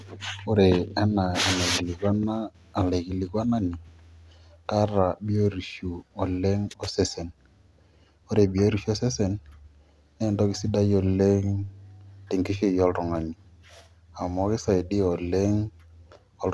Ore ena anaikilikwana olaikilikuani kaata biotisho oleng tosesen, ore biotisho osesen na entoki sidai oleng tenkishui oltungani amu keisaidia oleng